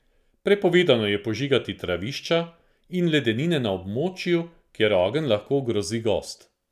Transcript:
Prepovedano je požigati travišča in ledine na območju, kjer ogenj lahko ogrozi gozd.